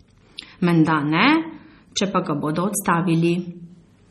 Menda ne, če pa ga bodo odstavili?